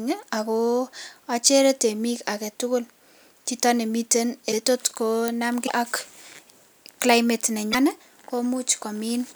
ako achere temik agetugul Chito nemiten eletotkonamgei ak Cs climate Cs) nenywan komuch komin